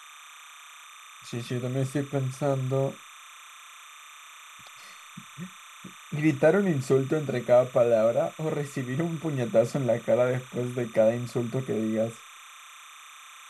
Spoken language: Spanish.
Sí, sí, yo también estoy pensando. ¿Gritar un insulto entre cada palabra o recibir un puñetazo en la cara después de cada insulto que digas?